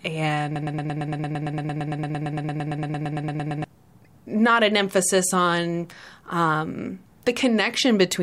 and not an emphasis on um, the connection between